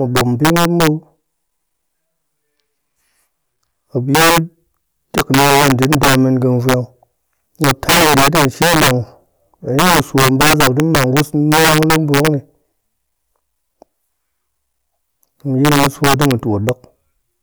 ma̱ ɓa̱m bi ma̱p mou, ma̱p yil tek nien men de nda men ga̱ vuang, ma̱p tali die na̱ hen shini dang henyin ma̱ swo hen bazak de mang wus nuwang lembu ma̱p ni ma yil ma̱ swo de ma̱ tiot bak